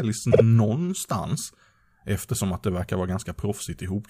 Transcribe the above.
säljs någonstans eftersom att det verkar vara ganska proffsigt